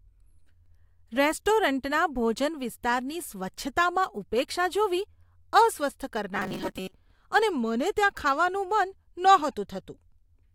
રેસ્ટોરન્ટના ભોજન વિસ્તારની સ્વચ્છતામાં ઉપેક્ષા જોવી અસ્વસ્થ કરનારી હતી અને મને ત્યાં ખાવાનું મન નહોતું થતું.